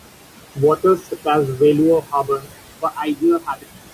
Waters such as Wailuo Harbor were ideal habitats